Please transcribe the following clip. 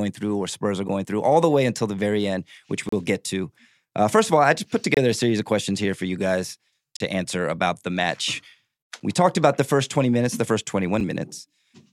going through or Spurs are going through all the way until the very end, which we'll get to. Uh, first of all, I just put together a series of questions here for you guys to answer about the match. We talked about the first 20 minutes, the first 21 minutes.